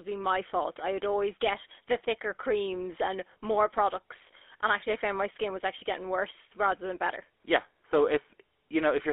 be my fault. I would always get the thicker creams and more products and actually I found my skin was actually getting worse rather than better. Yeah. So if you know if your